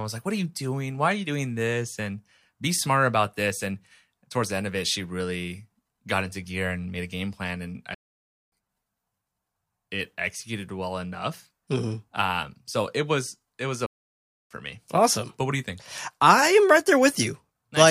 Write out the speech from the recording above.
I was like, what are you doing? Why are you doing this? And be smarter about this. And towards the end of it, she really got into gear and made a game plan. And I it executed well enough. Mm-hmm. Um, so it was it was a for me. Awesome. But what do you think? I am right there with you. Nice. Like